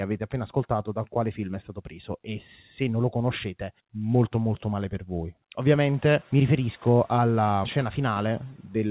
avete appena ascoltato dal quale film è stato preso e se non lo conoscete molto molto male per voi. Ovviamente mi riferisco alla scena finale